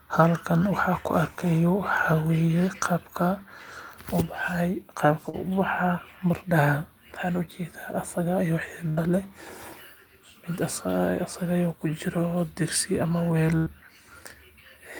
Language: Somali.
Halkan waxaan ku arki haayo waxaa waye qaabka uu ubaxayo baradaha mid kujiro degsi ama weel